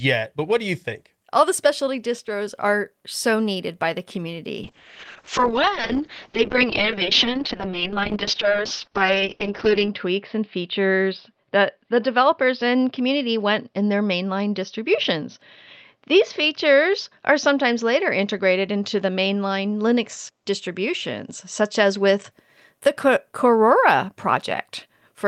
yet, but what do you think? All the specialty distros are so needed by the community. For one, they bring innovation to the mainline distros by including tweaks and features that the developers and community want in their mainline distributions. These features are sometimes later integrated into the mainline Linux distributions, such as with the Korora project for